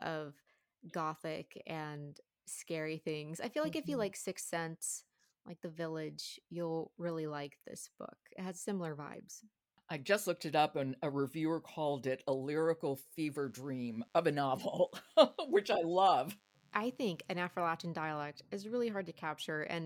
of gothic and scary things. I feel like mm-hmm. if you mm-hmm. like Sixth Sense, like The Village, you'll really like this book. It has similar vibes. I just looked it up and a reviewer called it a lyrical fever dream of a novel, which I love. I think an Affrilachian dialect is really hard to capture and